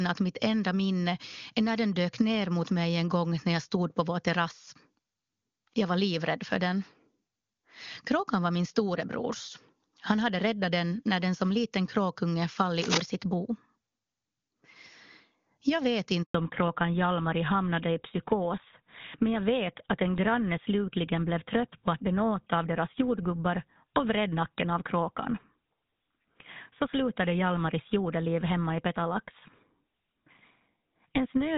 att mitt enda minne är när den dök ner mot mig en gång när jag stod på vår terrass. Jag var livrädd för den. Kråkan var min storebrors. Han hade räddat den när den som liten kråkunge fallit ur sitt bo. Jag vet inte om kråkan Jalmari hamnade i psykos men jag vet att en granne slutligen blev trött på att den åt av deras jordgubbar och vred nacken av kråkan. Så slutade Jalmaris jordeliv hemma i Petalax. En snörik